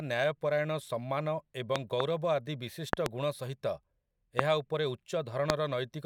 ନ୍ୟାୟପରାୟଣ ସମ୍ମାନ ଏବଂ ଗୌରବ ଆଦି ବିଶିଷ୍ଟଗୁଣ ସହିତ ଏହା ଉପରେ ଉଚ୍ଚଧରଣର ନୈତିକତା